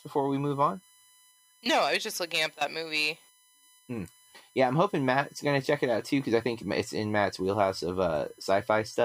before we move on? No, I was just looking up that movie. Hmm. Yeah, I'm hoping Matt's going to check it out too because I think it's in Matt's wheelhouse of uh, sci-fi stuff.